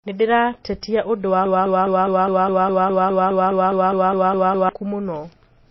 Nindirateita ũndũ wa muno